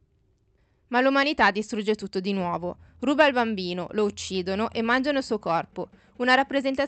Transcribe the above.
Ma l'umanità distrugge tutto di nuovo. Ruba il bambino, lo uccidono e mangiano il suo corpo, una rappresentazione